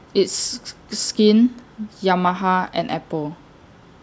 It's Skin Yamaha and Apple